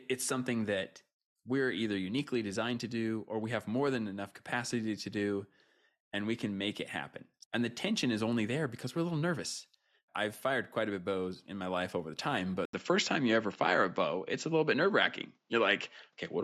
it's something that we're either uniquely designed to do or we have more than enough capacity to do and we can make it happen. And the tension is only there because we're a little nervous. I've fired quite a bit of bows in my life over the time, but the first time you ever fire a bow, it's a little bit nerve wracking. You're like, okay, what